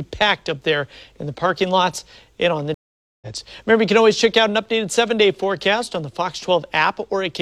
packed up there in the parking lots and on the trailheads. Remember, you can always check out an updated seven day forecast on the Fox 12 app or at